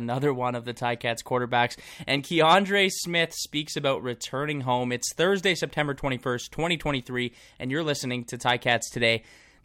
another one of the Cats quarterbacks. And Kiondrè Smith speaks about returning home. It's Thursday, September 21st, 2023, and you're listening to Cats today.